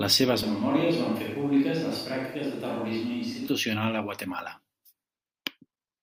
Les seves memòries van fer públiques les pràctiques de terrorisme institucional a Guatemala.